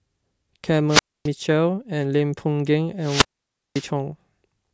Kenneth Mitchell and Lim Boon Keng and Cheong